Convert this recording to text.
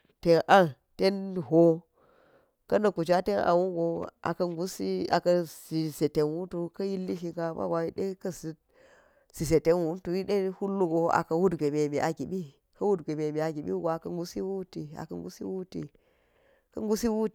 ten nhoo, ka̱ nị guja ten an wugo a ka̱ gusi a ka̱ zi ze ten wutu a ka̱ yil shinkafa gwadiye, ka̱ zi ze ten wutu yide hul wugwo a ka̱ wut gweme mi a gi ɓi a ka̱ gusi wati, a ka̱ gusi nwuti, ka̱ gusi wuti